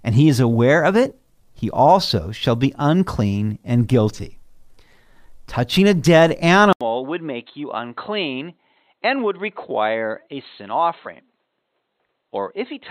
and he is aware of it, he also shall be unclean and guilty. Touching a dead animal would make you unclean and would require a sin offering. Or if he